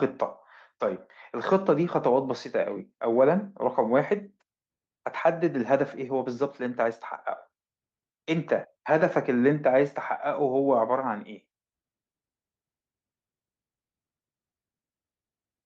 خطة طيب الخطة دي خطوات بسيطة قوي أولا رقم واحد هتحدد الهدف إيه هو بالظبط اللي أنت عايز تحققه أنت هدفك اللي أنت عايز تحققه هو عبارة عن إيه